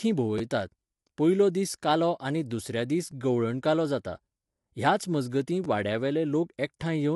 भोंवयतात. पयलो दीस कालो आनी दुसऱ्या दीस गवळण कालो जाता. ह्याच मजगतीं वाड्यावेले लोक एकठांय येवन